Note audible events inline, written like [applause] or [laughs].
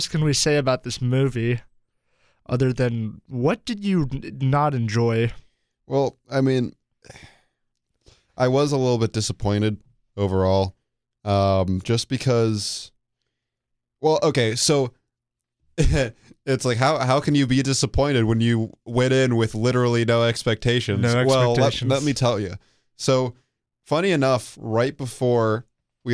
can we say about this movie, other than what did you not enjoy? well, I mean, I was a little bit disappointed overall. Um, just because, well, okay, so [laughs] it's like how how can you be disappointed when you went in with literally no expectations? No well, expectations. Let, let me tell you. So, funny enough, right before we